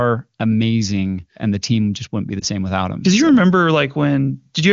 are amazing, and the team just wouldn't be the same without them. Did so. you remember like when? Did you